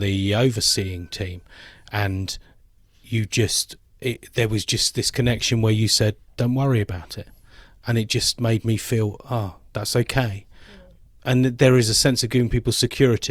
the overseeing team and you just it, there was just this connection where you said don't worry about it. And it just made me feel ah oh, that's okay. And there is a sense of giving people security.